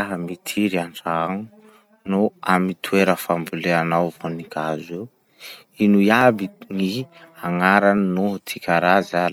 raha mitiry antragno no amy toera famboleanao vonin-kazo eo? Ino iaby ny agnarany noho ty karazany